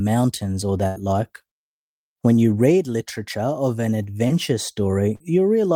mountains or that like. When you read literature of an adventure story, you realize